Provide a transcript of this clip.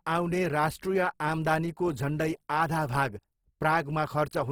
आउने राष्ट्रिय आम्दानीको झन्डै आधा भाग प्रागमा खर्च